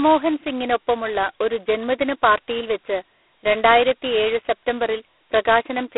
മൻമോഹൻ സിങ്ങിനൊപ്പമുള്ള ഒരു ജന്മദിനപാർട്ടിയിൽവെച്ച് രണ്ടായിരത്തിഏഴ് സെപ്തംബറിൽ പ്രകാശനം